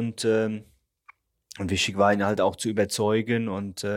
und ähm, und wichtig war ihn halt auch zu überzeugen und äh,